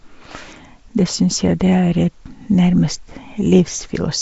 Det syns jeg det er et nærmest livsfilosofi.